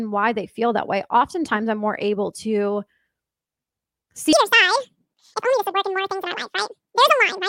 and why they feel that way, oftentimes I'm more able to see their side if only this would work in more things in our life, right? There is a line, right?